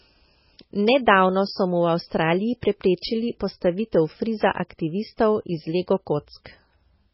Nedavno so mu v Avstraliji preprečili postavitev friza aktivistov iz lego kock.